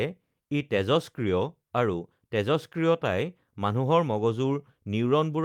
ই তেজষ্ক্ৰিয় আৰু তেজষ্ক্ৰিয়তাই মানুহৰ মগজুৰ নিউৰনবোৰক